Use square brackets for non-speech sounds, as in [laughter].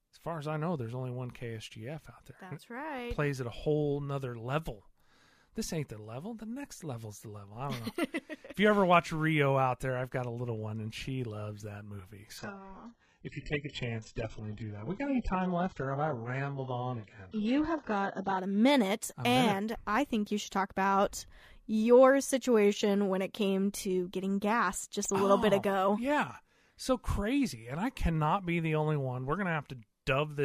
As far as I know, there's only one KSGF out there. That's right. plays at a whole nother level. This ain't the level. The next level's the level. I don't know. [laughs] if you ever watch Rio out there, I've got a little one and she loves that movie. So Aww. if you take a chance, definitely do that. We got any time left or have I rambled on again? You have got about a minute, a minute. and I think you should talk about your situation when it came to getting gas just a little oh, bit ago. Yeah. So crazy. And I cannot be the only one. We're going to have to dove